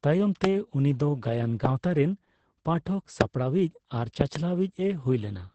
ᱛᱟᱭᱚᱢ ᱛᱮ ᱩᱱᱤᱫᱚ ᱜᱟᱭᱟᱱ ᱜᱟᱣᱛᱟ ᱨᱮᱱ ᱯᱟᱴᱷᱚᱠ, ᱥᱟᱯᱲᱟᱣᱤᱡ ᱟᱨ ᱪᱟᱪᱞᱟᱣᱤᱡᱼᱮ ᱦᱩᱭᱞᱮᱱᱟ ᱾